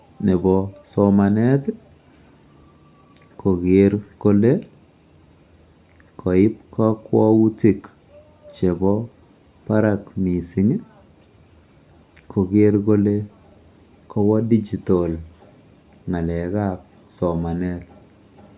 nebo somanet koker kolee koib kokwoutik chebo barak mising koker kolee kowo digital ngalekab somanet,